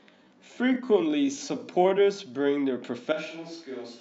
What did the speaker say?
frequently supporters bring their professional skills to bear too